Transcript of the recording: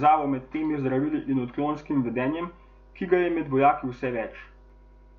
povezavo med temi zdravili in odklonskim vedenjem, ki ga je med vojaki vse več.